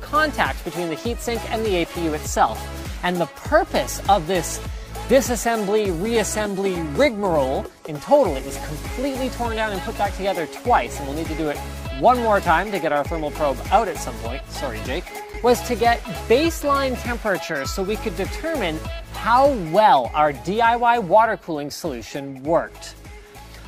contact between the heatsink and the APU itself. And the purpose of this disassembly, reassembly, rigmarole in total, it was completely torn down and put back together twice, and we'll need to do it one more time to get our thermal probe out at some point, sorry Jake, was to get baseline temperature so we could determine how well our DIY water cooling solution worked.